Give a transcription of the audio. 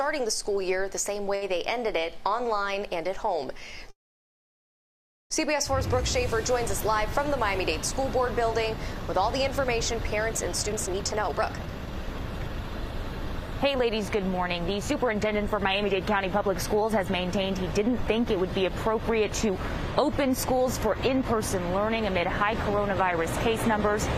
starting the school year the same way they ended it, online and at home. CBS 4's Brooke Shafer joins us live from the Miami Dade School Board building with all the information parents and students need to know. Brooke. Hey, ladies, good morning. The superintendent for Miami Dade County Public Schools has maintained he didn't think it would be appropriate to open schools for in person learning amid high coronavirus case numbers.